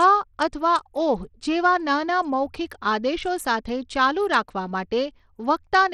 હા અથવા ઓહ જેવા નાના મૌખિક આદેશો સાથે ચાલુ રાખવા માટે વક્તાને